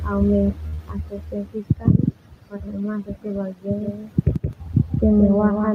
ah au mengasosiasikan sebagai kemewahan no